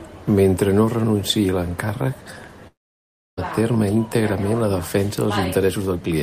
Mentre no renunciï a l'encàrrec, a terme íntegrament la defensa dels interessos del